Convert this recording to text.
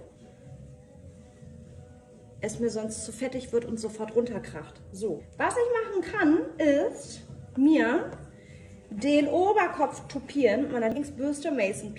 es mir sonst zu fettig wird und sofort runterkracht. So, was ich machen kann, ist mir den Oberkopf tupieren mit meiner Lieblingsbürste Mason